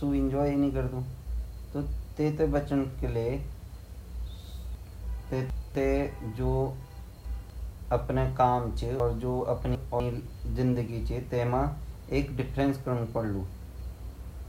घर मा बैठीते अर आपा घरो खांड पयोंड भी बाणे सकन, मतलब आपा खाडो